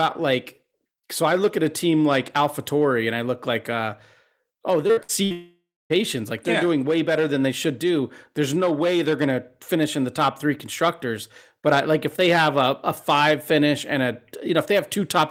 about like so I look at a team like AlphaTauri and I look like, uh, oh, they're exceeding expectations. Like they're yeah. doing way better than they should do. There's no way they're going to finish in the top three constructors. But I, like if they have a, a five finish and a, you know, if they have two top